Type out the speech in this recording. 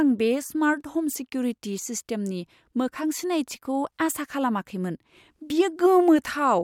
आं बे smart home security सिस्टेमनि मोखां सिनायथिखौ आसा खालामाखैमोन। बेयो गोमोथाव!